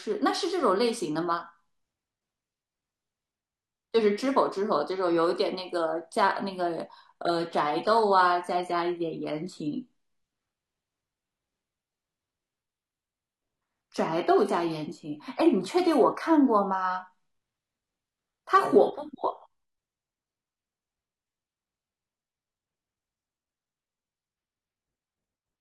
是，那是这种类型的吗？就是知否知否这种有一点那个家那个呃宅斗啊，再加一点言情，宅斗加言情，哎，你确定我看过吗？它火不火？